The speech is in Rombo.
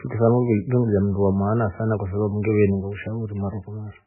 Kwa sabau ve venglolya mdu wa maana sana kwa sabau ngevaninga usahuri mara kwa mara.